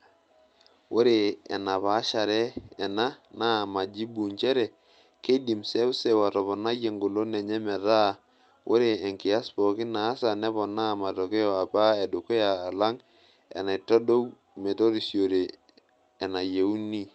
Ore enapaashare ena naa majibu nchere keidim seuseu ataoponai engolon enye metaa ore enkias pookin naasa neponaa matokeo apa edukuya alang enaitodou metorisiore enayieunoi.[long